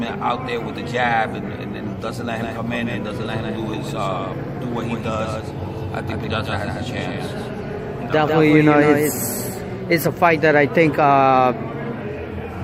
out there with the jab and, and, and doesn't let him come in and doesn't let him do his uh, do what he does, I think Pedraza has a chance definitely, you know, it's it's a fight that I think uh,